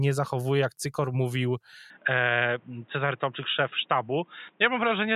nie zachowuje, jak cykor mówił Cezary Tomczyk, szef sztabu. Ja mam wrażenie,